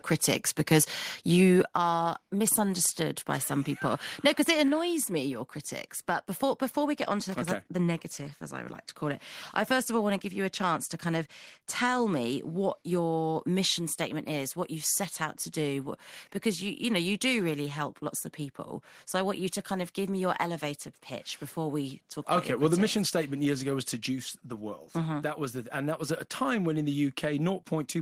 critics because you are misunderstood by some people. No, because it annoys me your critics. But before before we get onto the, okay. the negative, as I would like to call it, I first of all want to give you a chance to kind of tell me what your mission statement is, what you set out to do, because you you know you do really help lots of people. So I want you to kind of give me your elevator pitch before we talk. Okay, about Okay, well the mission statement years ago was to juice the world. Mm-hmm. That was the and that was at a time when in the UK, 0.2